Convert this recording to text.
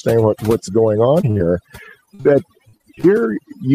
what, what's going on here. But here you